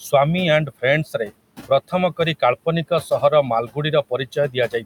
ସ୍ୱାମୀ and ଫ୍ରେଣ୍ଡସ୍'ରେ ପ୍ରଥମ କରି କାଳ୍ପନିକ ସହର ମାଲଗୁଡ଼ିର ପରିଚୟ ଦିଆଯାଇଥିଲା ।